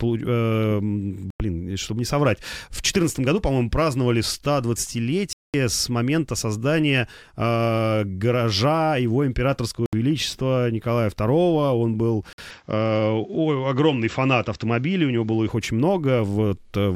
э, блин, чтобы не соврать, в 2014 году, по-моему, праздновали 120-летие с момента создания гаража его императорского величества Николая II. Он был огромный фанат автомобилей, у него было их очень много в,